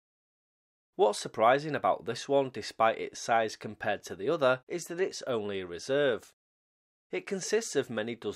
What's surprising about this one, despite its size compared to the other, is that it's only a reserve. It consists of many dozens